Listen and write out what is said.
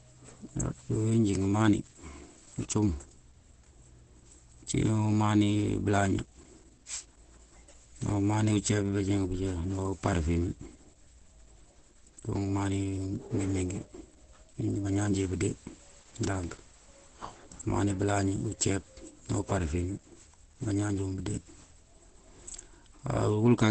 di uwinji ngëmáani acum aci umáani bëlaña, na umáani ucep wi bajeenk bëja uparëfime ciun ngëmáani ngi megi gi bajee bëde dank, umáani bëlaña, ucep na uparëfime wul wi baña joon bëde aa wul